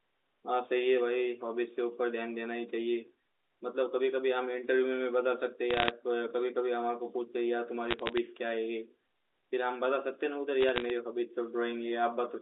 हाँ सही है भाई हॉबीज के ऊपर ध्यान देना ही चाहिए मतलब कभी कभी हम इंटरव्यू में बता सकते हैं यार कभी कभी हमारे को पूछते हैं यार तुम्हारी हॉबीज क्या है ये फिर हम बता सकते हैं ना उधर यार मेरी हॉबीज तो ड्राइंग है आप बता